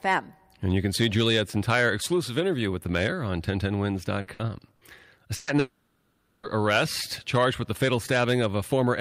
FM. And you can see Juliet's entire exclusive interview with the mayor on 1010wins.com. A Staten arrest, charged with the fatal stabbing of a former